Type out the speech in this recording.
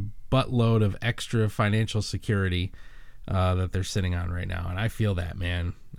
buttload of extra financial security uh, that they're sitting on right now, and I feel that man,